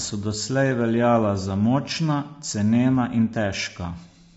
so doslej veljala za močna, cenena in težka.